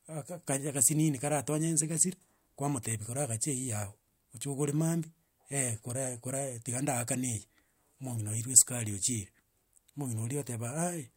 aka ka agasinini karatonye nse gasire, kwamotebia kora gacha eywo yago, oche ogore maambia, eh kora kora tiga ndaakana eye. Omong'ina oirwe esukari ochiire, omong'ina oria oteba aiiii,